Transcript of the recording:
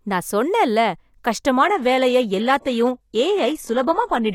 நான் சொன்னேன்ல, கஷ்டமான வேலைய எல்லாத்தையும் ஏ ஐ சுலபமா பண்ணிடும்.